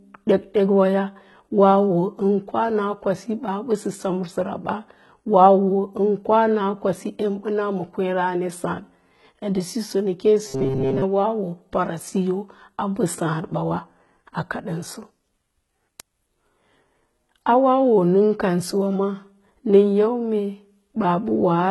ɗekɗek'waya, wawo ən kwa nə kwasi ɓaa ɓa dem səraɓa, wawo ən kwa na kwasi emɓəna ma kwééráá ne sááɗ, ə ndə siyo nə kéésa mee wawo para siyo a mbə sáád ɓawa nkaɗənso.